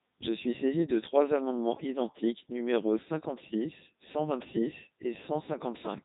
Je suis saisi de trois amendements identiques, numéros cinquante-six, cent vingt-six et cent cinquante-cinq.